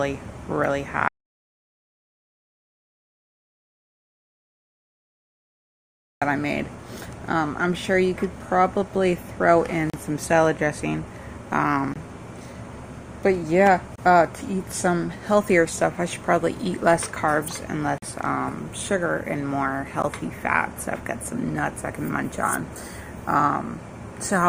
really hot. that I made. Um, I'm sure you could probably throw in some salad dressing. Um, but yeah, uh, to eat some healthier stuff, I should probably eat less carbs and less um, sugar and more healthy fats. I've got some nuts I can munch on um, to